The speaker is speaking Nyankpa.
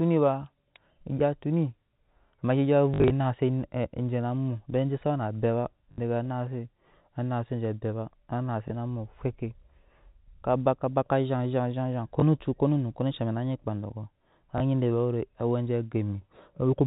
tonni ba gyatan amade kenyɔ ve nase enje namu domi enje sawe na abɛɛ ba teɛ vɛɛ enje nazabe abɛɛ ba kaba kaba ka zhan zhan kono cuk kono num kono shamɛk anyi vɛɛ de awɛ je jɛ go emi mun soko